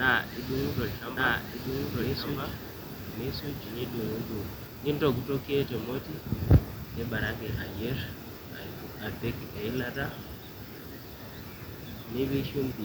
naa idung'u tolchamba niisuj nidung'udung nintokitokie te moti nibaraki ayierr apik eilata nipik shumbi